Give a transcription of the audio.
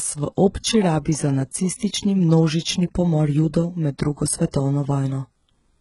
v obči rabi za nacistični množični pomor Judov med drugo svetovno vojno.